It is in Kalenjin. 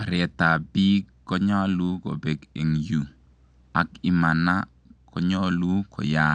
Paretap pik konyalu kopek en uu ak imana konyalu koyaaak